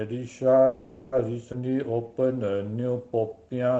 Elisha recently opened a new Popiah